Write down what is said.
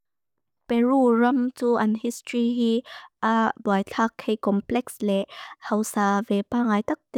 Perú rum tu an history hi a bwai thak he complex le hausa ve pa ngay tak te